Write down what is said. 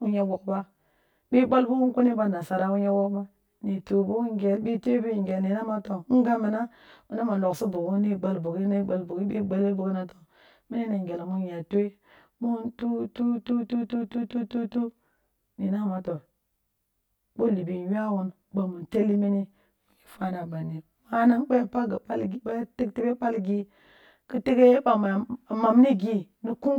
wum ya wogh ba, bi ɓal ɓi wun kime ɓa na sara wuya wogh ba, nit u ɓiwun ngel bi tue biwun gel ni ma toh in gab mmam manama noghsi bughi bi bale bughi-ni bal bughi bi bale bughi na to mini ni ngel mu nya twe bru ntu tu tu tu tu tu tu tu tu ni na ma to bp libi nyua wun bamin ntelle mini, yin fara a banni, manag bro yap akh gi balgi, boy a tigh tebe ɓalgi kin teghe ye bami ya mum ni gi ni